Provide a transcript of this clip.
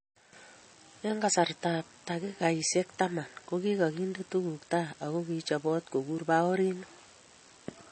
Eng kasartab takikaisiek taman kokikainde tugul tai ako kichopot kokur baorinik